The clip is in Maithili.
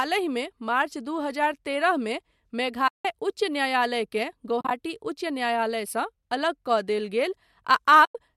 हालहिमे मार्च दू हजार तेरह मे मेघालय उच्च न्यायालयकेँ गुवाहाटी उच्च न्यायालयसँ अलग कऽ देल गेल आ आब